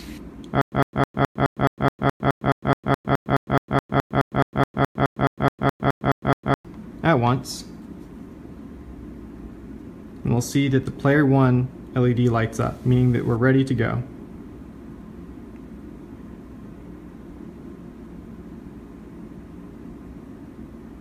Alright, at once. And we'll see that the player 1 LED lights up, meaning that we're ready to go.